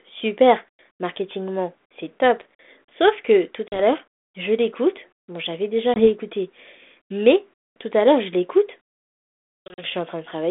Super, marketingment, c'est top. Sauf que tout l'heure, je l'écoute. Bon, j'avais déjà réécouté. Mais tout à l'heure, je l'écoute pendant que je suis en train de travailler.